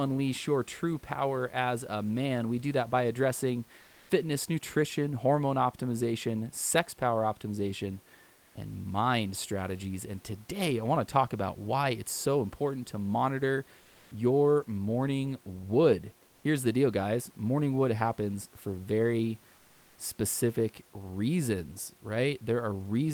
unleash your true power as a man. We do that by addressing fitness, nutrition, hormone optimization, sex power optimization, and mind strategies. And today I want to talk about why it's so important to monitor your morning wood. Here's the deal, guys morning wood happens for very specific reasons, right? There are reasons